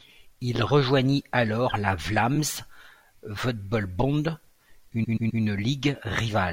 Il rejoignit alors la Vlaams Voetbal Bond, une ligue rivale.